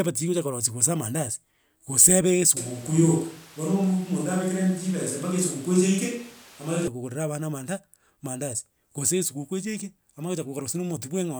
chigocha korosiwa gose amandasi, gose ebe esiguku yoka. Bono omogo omonto abekeraneti chibesa mpaka esiguku eche eike, amanye gocha kogorera abana amanda, amandasi. Gose esiguku eche eike, amanye gocha kogora gose na omoti bwa eng'ombe